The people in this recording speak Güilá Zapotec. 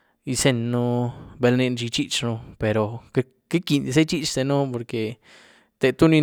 izenyënu bel inín chi ichichën pero queity rquinydiza ichichën porque te tú ni